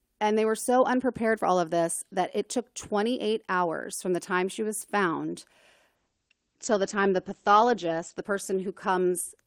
and they were so unprepared for all of this that it took 28 hours from the time she was found till the time the pathologist, the person who comes